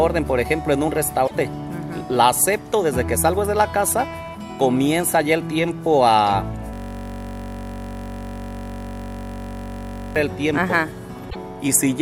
orden, por ejemplo, en un restaurante la acepto desde que salgo de la casa, comienza ya el tiempo a, el tiempo. Ajá. Y si